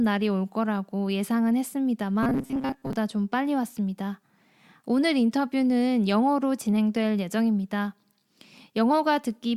날이 올 거라고 예상은 했습니다만 생각보다 좀 빨리 왔습니다. 오늘 인터뷰는 영어로 진행될 예정입니다. 영어가 듣기